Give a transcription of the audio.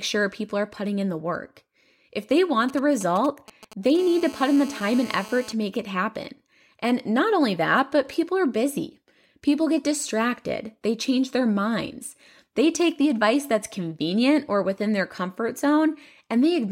sure people are putting in the work. If they want the result, they need to put in the time and effort to make it happen. And not only that, but people are busy. People get distracted, they change their minds. They take the advice that's convenient or within their comfort zone, and they